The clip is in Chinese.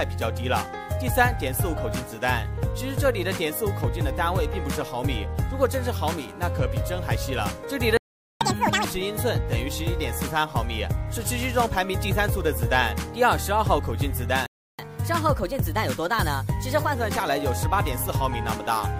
比较低了。第三点四五口径子弹，其实这里的点四五口径的单位并不是毫米，如果真是毫米，那可比针还细了。这里的点四五单位是英寸，等于十一点四三毫米，是狙击中排名第三粗的子弹。第二十二号口径子弹，十二号口径子弹有多大呢？其实换算下来有十八点四毫米那么大，